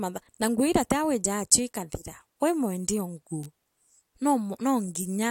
matha na nguu iria tia wiijachio ikathira wii mwendioguu noomwa noonginya